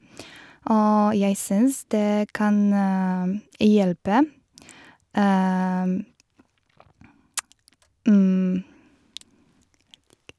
Og jeg syns det kan hjelpe Jeg vet ikke.